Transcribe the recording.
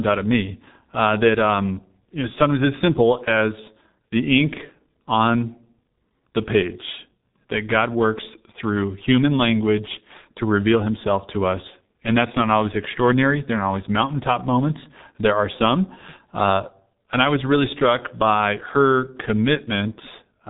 out at me uh, that um, you know, sometimes it's simple as the ink on the page, that God works through human language to reveal himself to us. And that's not always extraordinary. There are not always mountaintop moments. There are some. Uh, and I was really struck by her commitment